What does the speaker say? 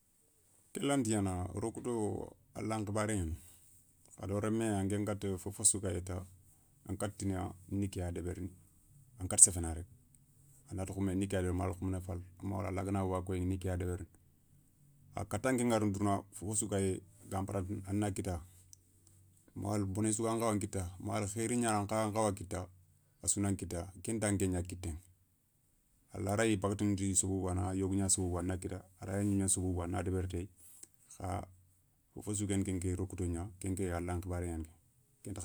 Ké lanta gnana rokouto allah nkhibaré gnani hadama remme anga nkata fofo sou gayé ta ankatatina ni ké ya débérini an kata séféna rek, a na ti khunbané ni ké ya débérini ma wala khunbané falé, a nti allah gana waga koyiηa ni kéya débérini, kha kata anké ga rini douna fofo sou gayé gan patanta a na kita, mawala bonné sou gan khawa nkita mawala khéri gna gan khawa nkitta a souna nkitta kenta kégna kitté, allah rayi bagandini ti sobobou ana yogo gna sobobou a na kita a raya gnimé gna sobobou a na débéri téye kha fofo sou ggueni rokouto gna kenke allah xibaare gnani kenta